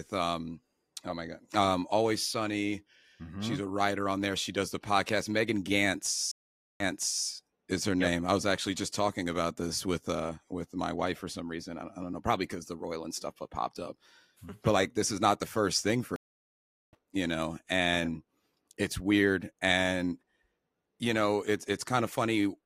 um oh my god um Always Sunny. Mm-hmm. She's a writer on there. She does the podcast. Megan Ganz is her yep. name. I was actually just talking about this with uh with my wife for some reason. I don't, I don't know, probably because the Roiland stuff popped up but like this is not the first thing for you know, and it's weird and you know, it's it's kind of funny